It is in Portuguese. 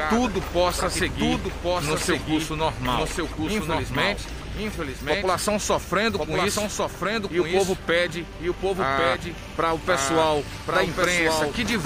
para que tudo possa seguir no seu curso normal. Infelizmente, população sofrendo com isso e o povo pede a para o pessoal